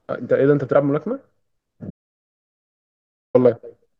انت ايه ده انت بتلعب ملاكمه والله